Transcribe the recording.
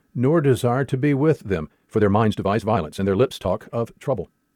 nor desire to be with them, for their minds devise violence, and their lips talk of trouble.